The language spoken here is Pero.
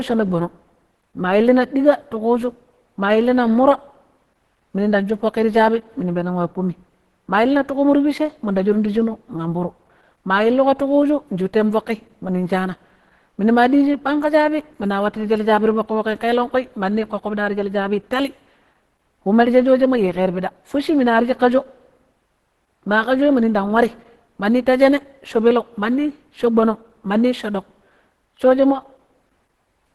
shene gbonong ma illina diiƙa ti kuju, ma illina muro minu ndang shup foƙƙi ti shaabi ɗoi minu peneng wa gɓuumi ma ilina ti ƙumu ta pishe minun ndang shurun foƙi amburu ma illiƙo ti kuju minu shaana minu ma diji ɓang ƙa shaabi mina warshi shele shaabi ti foƙi fokim kelengkui mandi fudi waro shele shaabi koƙƙoi tali mu merje shoje yiƙiro piɗa fusshii minu warshi shele shaabi ƙa shoo, ma ƙa shoo minun dang wari mandi ta sheme sho peleu mandi sho gbonong mandi sho ɗoƙ, sho jimo.